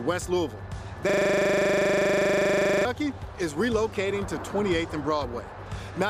West Louisville. That's Kentucky is relocating to 28th and Broadway. Not